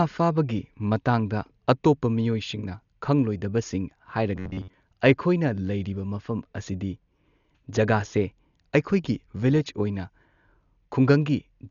ꯐꯥꯕꯒꯤ ꯃꯇꯥꯡꯗ ꯑꯇꯣꯞꯄ ꯃꯤꯑꯣꯢꯁꯤꯡꯅ ꯈꯪꯂꯣꯏꯗꯕꯁꯤꯡ ꯍꯥꯏꯔꯒꯗꯤ ꯑꯩꯈꯣꯏꯅ ꯂꯩꯔꯤꯕ ꯃꯐꯝ ꯑꯁꯤꯗꯤ ꯖꯒꯥꯁꯦ ꯑꯩꯈꯣꯏꯒꯤ ꯚꯤꯂꯦꯖ ꯑꯣꯏꯅ ꯈꯨꯡꯒꯪꯒꯤ